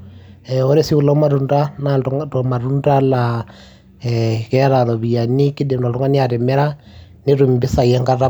keeta ropiyiani netum impisai enkata